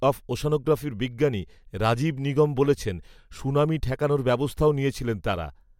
of ওশ্যানোগ্রাফি’র বিজ্ঞানী রাজীব নিগম বলেছেন, ‘‘সুনামি ঠেকানোর ব্যবস্থাও নিয়েছিলেন তাঁরা"